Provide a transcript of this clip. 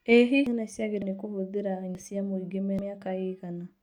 ĩ hihi ciana ciagĩrĩirwo nĩ kũhũthĩra cia mũingĩ mena mĩaka ĩigana?